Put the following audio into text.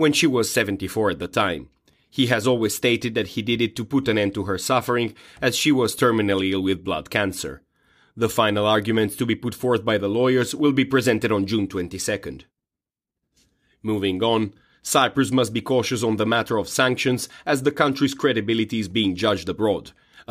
when she was 74 at the time. He has always stated that he did it to put an end to her suffering, as she was terminally ill with blood cancer. The final arguments to be put forth by the lawyers will be presented on June 22nd. Moving on, Cyprus must be cautious on the matter of sanctions as the country's credibility is being judged abroad,